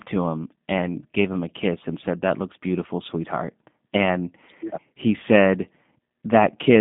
to him and gave him a kiss and said, "That looks beautiful, sweetheart." And yeah. he said, "That